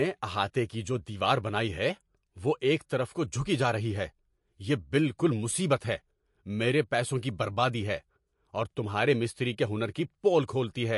احاطے کی جو دیوار بنائی ہے وہ ایک طرف کو جھکی جا رہی ہے - یہ بالکل مصیبت ہے، میرے پیسوں کی بربادی ہے، اور تمھارے مستری کے ہنر کی پول کھولتی ہے